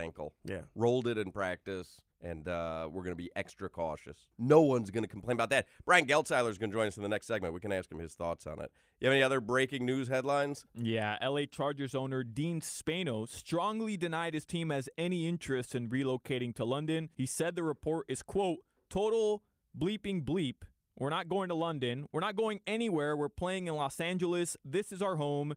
ankle. Yeah. Rolled it in practice and uh, we're going to be extra cautious. No one's going to complain about that. Brian Geltzeiler is going to join us in the next segment. We can ask him his thoughts on it. You have any other breaking news headlines? Yeah, LA Chargers owner Dean Spano strongly denied his team has any interest in relocating to London. He said the report is quote total bleeping bleep. We're not going to London. We're not going anywhere. We're playing in Los Angeles. This is our home,